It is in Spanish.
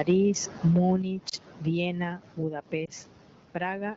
París, Múnich, Viena, Budapest, Praga